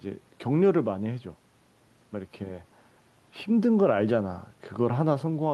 이제 격려를 많이 해줘. 막 이렇게 힘든 걸 알잖아. 그걸 하나 성공하기